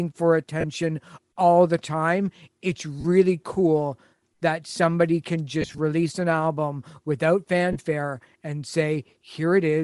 for attention all the time. It's really cool that somebody can just release an album without fanfare and say, "Here it is,